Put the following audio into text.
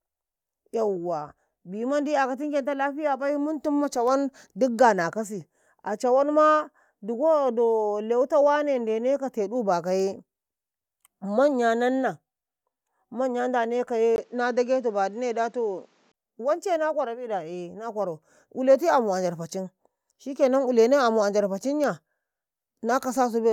tamu. Bi mandi 'yakau tingentau tamu baiye muntumma cawan giɗ ganakasi. A cawanmma digo do lewita lewuta wane ndeneka teɗu bakaye asowai nanna asowai ndanekaye na dagetu ba'anniya da to wance na kwarabi da e na kwaro ileti amu a njarfacin anya ilene amu a njarfacin ya na kasasu